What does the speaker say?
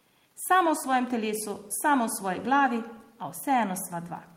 Sama v svojem telesu, sama v svoji glavi, a vseeno sva dva.